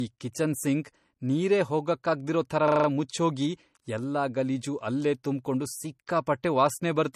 ಈ kitchen sink ನೀರೇ ಹೋಗಕ್ಕಾಗ್ದಿರೋ ಥರ ಮುಚ್ಹೋಗಿ ಎಲ್ಲ ಗಲೀಜೂ ಅಲ್ಲೇ ತುಂಬ್ಕೊಂಡು ಸಿಕ್ಕಾಪಟ್ಟೆ ವಾಸ್ನೆ